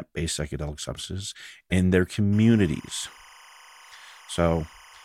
based psychedelic substances in their communities. So,